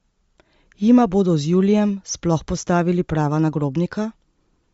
Jima bodo z Julijem sploh postavili prava nagrobnika?